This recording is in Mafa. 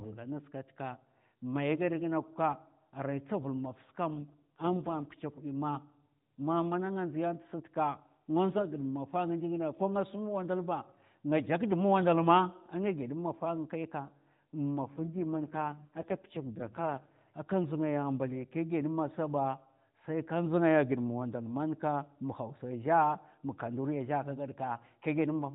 ga ngas kat ka mèy gad ginok ka arai tsavul maf skam a mbapchuk bi ma, ma mana nga ndzi a sat ka nga ndzo gid mafa nga ndi ghidè kèk, ko nga sun mma wa'ndal ba nga jakda mma wa'ndal ma a nga ghèd mum mafa nga kabika mum maf di aka kapchuk da ka, ka ghèd ma sabi sai ka ndz ngaya ghèd ma wandal man ka ma hausa zhè, ma kanuri zhè, kagad ka kè ghèd mu maf